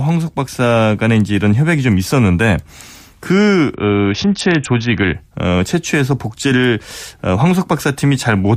황석 박사 간에 이제 이런 협약이 좀 있었는데 그 어, 신체 조직을 어, 채취해서 복제를 황석 박사 팀이 잘